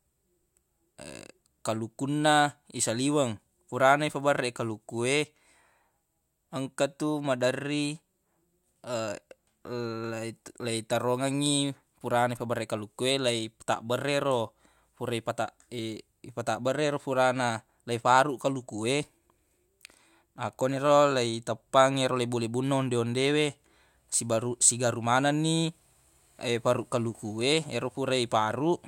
kalukunna isaliweng furana ifaberreq kaluku we engka tu maderri lei- leitarongengngi furana ifaberreq kaluku e leitabberre ero fura e ipata- ifatabbere ero furana leifaruq kaluku we akkoniro leiteppang ero lebu-lebunna onde-onde we siba ru- sigaru manenni faru kaluku weero fura e ifaruq.